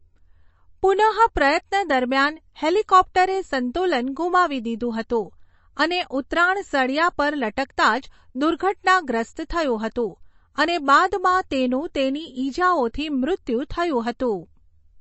પુનઃપ્રયત્ન દરમિયાન હેલિકોપ્ટરે સંતુલન ગુમાવી દીધું હતું અને ઉતરાણ સળિયા પર લટકતા જ દુર્ઘટનાગ્રસ્ત થયું હતું અને બાદમાં તેનું તેની ઈજાઓથી મૃત્યુ થયું હતું.